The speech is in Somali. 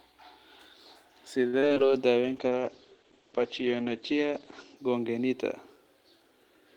Sidee loo daweyn karaa pachyonychia congenita?